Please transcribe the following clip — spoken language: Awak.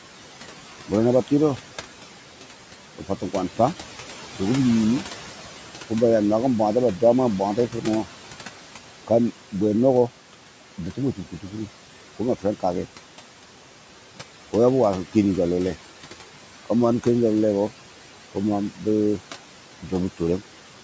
wɛ wʊre naba twidɔ ba fantin kwan twam dɔkʊ ba yiɪnɪ bad bʊk ba yɛ dwakin mwɛ bwate kə bwe da kɔ bɪ dɛttʊ bɪ kʊttɔ fɪrɪ kɔ ma fɔn kakɛ kɔ, yabɪ warɛ shemin shɪ a lɔ lɛ kabɪ warang shemin shɪ a lɔ lɛ kabɪ warang shemin shɪ a lɔ lɛ kɔ kɔn bɪ dʊr bɪ tolen